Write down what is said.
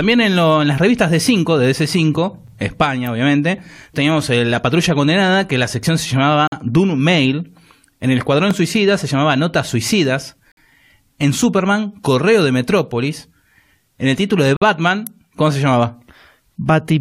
También en, las revistas de 5, de DC5, España obviamente, teníamos eh, La Patrulla Condenada, que la sección se llamaba Dune Mail. En El Escuadrón Suicida se llamaba Notas Suicidas. En Superman, Correo de Metrópolis. En el título de Batman, ¿cómo se llamaba?